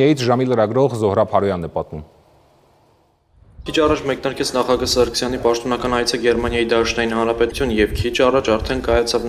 Գերմանիայից ժամի լրագրող Զոհրաբ Հարոյանն է պատմում։ Քիչ առաջ մեկնարկեց նախագահ Սարգսյանի պաշտոնական այցը Գերմանիայի Դաշնային Հանրապետություն եւ քիչ առաջ արդեն կայացավ